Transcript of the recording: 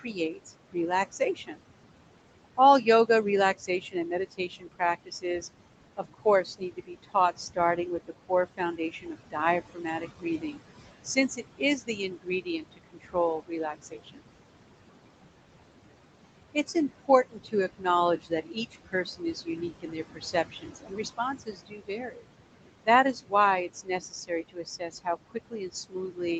creates relaxation. All yoga, relaxation, and meditation practices, of course, need to be taught starting with the core foundation of diaphragmatic breathing, since it is the ingredient to control relaxation. It's important to acknowledge that each person is unique in their perceptions and responses do vary. That is why it's necessary to assess how quickly and smoothly